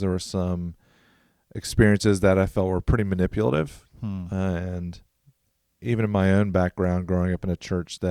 there were some experiences that I felt were pretty manipulative. Hmm. Uh, and even in my own background, growing up in a church